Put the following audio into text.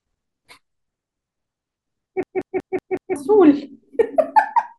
عسول